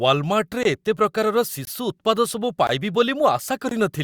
ୱାଲମାର୍ଟରେ ଏତେ ପ୍ରକାରର ଶିଶୁ ଉତ୍ପାଦସବୁ ପାଇବି ବୋଲି ମୁଁ ଆଶା କରିନଥିଲି।